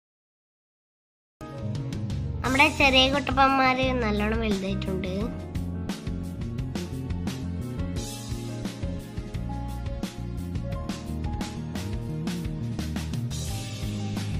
നമ്മുടെ ചെറിയ കുട്ടപ്പന്മാര് നല്ലോണം വലുതായിട്ടുണ്ട്